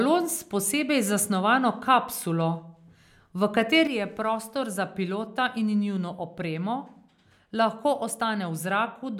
Balon s posebej zasnovano kapsulo, v kateri je prostor za pilota in njuno opremo, lahko ostane v zraku